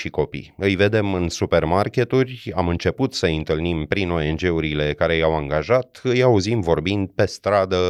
și copii. Îi vedem în supermarketuri, am început să întâlnim prin ONG-urile care i-au angajat, îi auzim vorbind pe stradă,